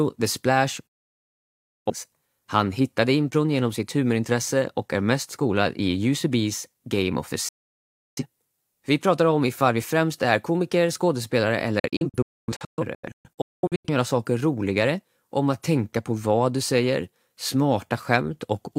The Splash Han hittade impron genom sitt humorintresse och är mest skolad i UCBs Game of the Vi pratar om ifall vi främst är komiker, skådespelare eller improvisatörer. Om hur vi kan göra saker roligare, om att tänka på vad du säger, smarta skämt och